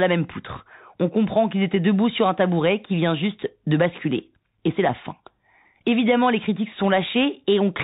la même poutre. On comprend qu'ils étaient debout sur un tabouret qui vient juste de basculer. Et c'est la fin. Évidemment, les critiques se sont lâchées et ont